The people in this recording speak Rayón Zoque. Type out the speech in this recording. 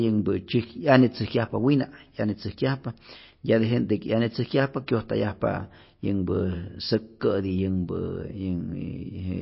yänhpä tzyäj 'yane tzäjkyajpa wina' 'yane tzäjkyajpa, ya tejenä de que 'yane tzäjkyajpa kyojtayajpa yänhpä säk kä'ti yänhpä yanh nnnn- je